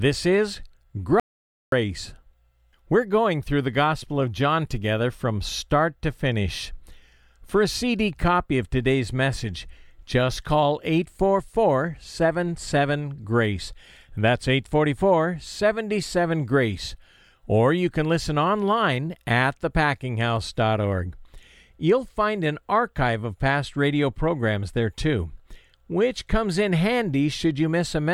this is Grow Grace. We're going through the Gospel of John together from start to finish. For a CD copy of today's message, just call 844 77 Grace. That's 844 77 Grace. Or you can listen online at thepackinghouse.org. You'll find an archive of past radio programs there too, which comes in handy should you miss a